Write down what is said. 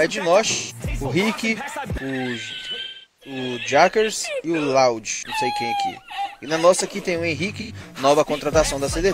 Mad Madnosh, o Rick, o Jackers e o Loud, não sei quem aqui. E na nossa aqui tem o Henrique, nova contratação da CDT,